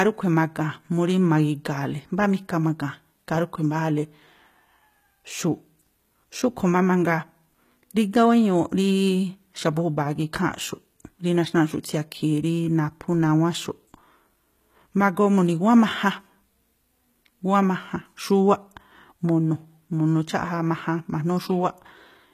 rúꞌkhui̱ ma̱ga̱a̱n mu rí ma̱giga̱a̱le, mbá mikha ma̱ga̱a̱n, ikhaa rúꞌkhui̱ mbayáa̱le xu̱u̱ꞌ. xúꞌkhui̱ má mangaa, rígá wéñuuꞌ rí xa̱bu̱ júba̱a gii̱ ikháa̱nꞌxu̱ꞌ, rí naxnáꞌxu̱ꞌ tsiakhi̱i̱ rí naphú, nawán xu̱ꞌ. Ma̱goo mu̱ni̱ gúwánꞌ majan, gúwánꞌ majan, xúwáꞌ, mu̱nu̱, mu̱nu̱ cháꞌja majan ma̱jnúú xúwáꞌ,